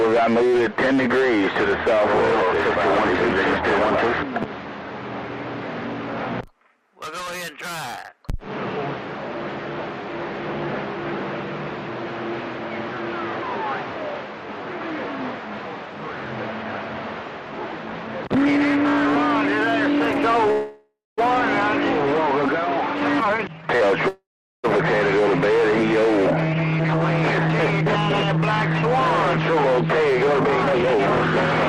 is I moved it 10 degrees to the southwest. 61, 61, Well, go ahead and try it. old.